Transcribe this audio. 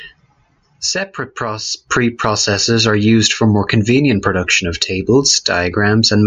Separate preprocessors are used for more convenient production of tables, diagrams, and